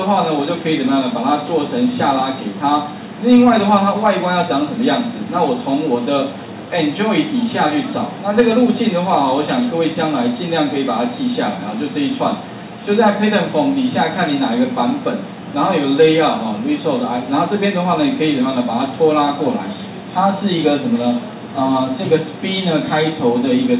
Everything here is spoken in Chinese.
话呢，我就可以怎么样呢？把它做成下拉给它。另外的话，它外观要长什么样子？那我从我的你终 y 底下去找，那这个路径的话，我想各位将来尽量可以把它记下来啊，就这一串，就在 p a t h o n form 底下看你哪一个版本，然后有 layout 哦，result 然后这边的话呢，你可以怎么样呢，把它拖拉过来，它是一个什么呢？啊，这个 sp e 呢开头的一个